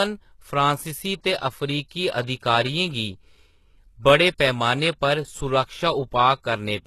फ्रांसीसी ते अफ्रीकी अधिकारियें गी बड़े पैमाने पर सुरक्षा उपाऽ करने